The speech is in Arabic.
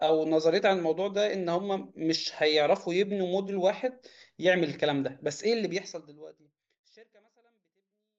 او نظريتي عن الموضوع ده ان هم مش هيعرفوا يبنوا موديل واحد يعمل الكلام ده بس ايه اللي بيحصل دلوقتي الشركه مثلا بتبني